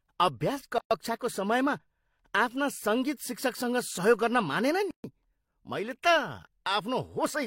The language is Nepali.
अभ्यास कक्षाको समयमा आफ्ना सङ्गीत शिक्षकसँग सहयोग गर्न मानेन नि मैले त आफ्नो होसै